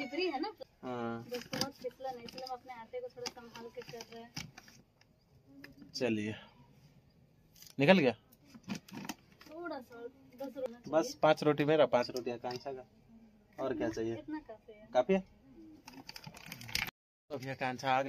Slippery है ना हाँ। दोस्तों बहुत फिसलन इसलिए हम अपने आटे को थोड़ा संभाल के कर रहे हैं चलिए निकल गया थोड़ा सा दस रोटी बनाना बस पांच रोटी मेरा पांच रोटी आकांक्षा का और क्या चाहिए काफी है तो भैया कांक्षा आग